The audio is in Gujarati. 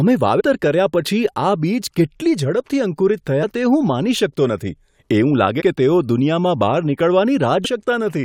અમે વાવેતર કર્યા પછી આ બીજ કેટલી ઝડપથી અંકુરિત થયા તે હું માની શકતો નથી. એવું લાગે કે તેઓ દુનિયામાં બહાર નીકળવાની રાહ શકતા નથી!